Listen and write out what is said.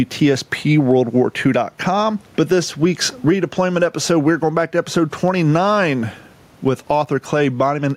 WTSPWorldWar2.com. But this week's redeployment episode, we're going back to episode 29 with author Clay Bonnyman